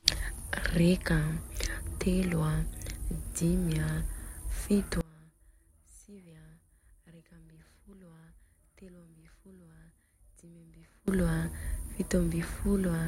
Reka an, telo an, dimy an, fitonan, folo an, fito ambiny folo an,